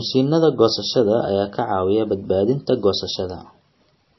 Mashiinnada goosashada ayaa ka caawiya badbaadinta goosashada.